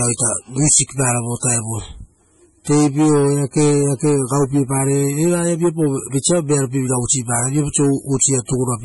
varao music para vovutaoia, tape o eake gaupie parevere evaia viapau oiso veropievira usiparaveira. viapau oiso usia tugura